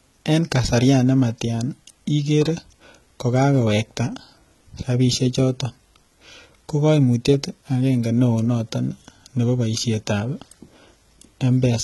kasarian kiten ikere kokakowekta rabisiechoton, kokoimutiet neo noton nebo boisietab Mpesa.